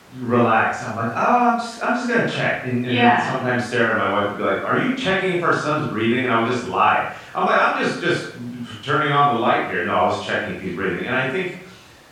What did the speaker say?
relax. I'm like, oh, I'm just, I'm just gonna check. And, and yeah. then sometimes Sarah, my wife, would be like, "Are you checking if our son's breathing?" And I would just lie. I'm like, I'm just, just turning on the light here. No, I was checking if he's breathing. And I think